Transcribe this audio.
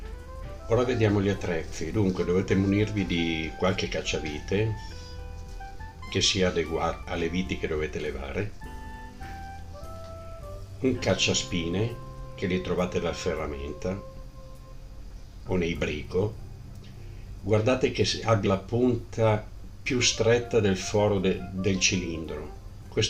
Ora vediamo gli attrezzi, dunque dovete munirvi di qualche cacciavite che sia adeguato alle viti che dovete levare, un cacciaspine che li trovate dal ferramenta o nei brico, guardate che abbia la punta più stretta del foro de del cilindro, questo